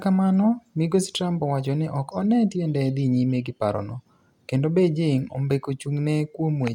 kamano migosi Trump owacho ni ok one tiende dhi nyime gi parono, kendo Beijing ombeko chung'ne kuom